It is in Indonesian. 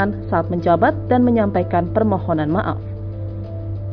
saat menjabat dan menyampaikan permohonan maaf.